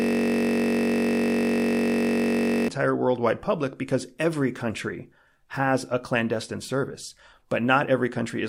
entire worldwide public because every country has a clandestine service, but not every country is